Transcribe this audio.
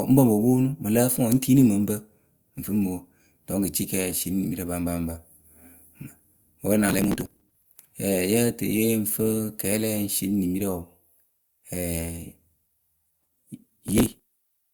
ŋ pǝ ŋ po pwo nɨ? Mɨŋ lǝ́ǝ fɨ ŋwǝ wɔɔ, ŋ tiini mɨ ŋ pǝ ŋ fɨ po. Donc cikɛɛ sieni nimirǝ baŋpaŋpa wǝ́ ŋ náa lɛ mɨ ŋ toŋ. Yǝ tɨ yǝ ŋ fɨ kɛɛ lǝ yǝ ŋ sieni nimirǝ wǝǝ,ɛɛ yee.